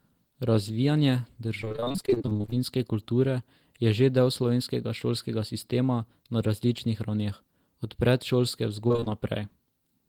Razvijanje državljanske in domovinske kulture je že del slovenskega šolskega sistema na različnih ravneh, od predšolske vzgoje naprej.